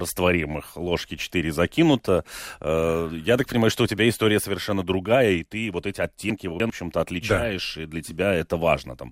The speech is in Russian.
растворимых ложки 4 закинуто. Э, я так понимаю, что у тебя история совершенно другая, и ты вот эти оттенки, в общем-то, отличаешь, да. и для тебя это важно там.